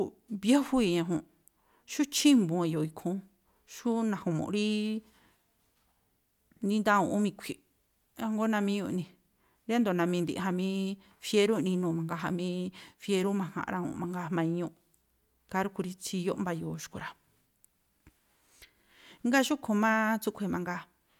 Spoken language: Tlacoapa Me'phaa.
biéjuíi̱ ñajuu̱nꞌ, xú chímbu̱un e̱yo̱o̱ ikhúún, xú naju̱mu̱ꞌ rííí ni ndawu̱unꞌ ú mi̱khui̱ꞌ, kajngóó namíñúꞌ eꞌnii̱ riándo̱o namindi̱ꞌ jamíí fiérú enii̱ inuu̱ mangaa, jamí fiérú ma̱ja̱nꞌ rawuu̱nꞌ mangaa jma̱a iñuu̱ꞌ. Ikhaa rúꞌkhui̱ rí tsíyóꞌ mba̱yo̱o̱ xkui̱ rá. Ngáa̱ xúꞌkui̱ máá tsúꞌkhui̱ mangaa